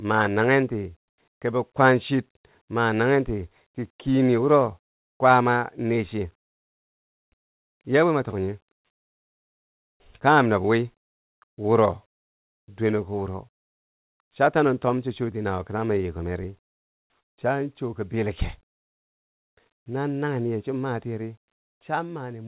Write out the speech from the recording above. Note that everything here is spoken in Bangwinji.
ma nangheti kibi kwang chut, ma nanghenti ki kini wuro kwaama nee chiyeu, yee bwi ma tok nye? kanghem nob wi wuro dwene ko wuro, cha tano tom cha chooti nawo kitang ma yii kom merii, cha chooki bilike na nanghen yee cha matiyeri, cha mani